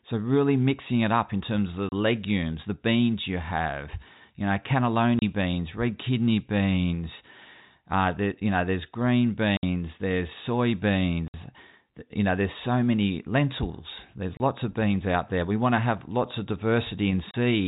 So really mixing it up in terms of the legumes, the beans you have, you know, cannelloni beans, red kidney beans, uh, the, you know, there's green beans, there's soybeans, you know, there's so many lentils. There's lots of beans out there. We want to have lots of diversity in seeds.